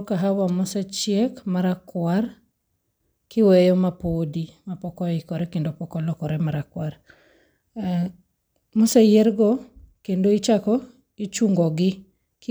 kahawa mosechiek marakwar kiweyo mapodi mapokoikore kendo pok olokore marakwar. Uh moseyier go kendo ichako ichungogi